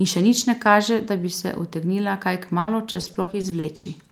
In še nič ne kaže, da bi se utegnila kaj kmalu, če sploh, izvleči.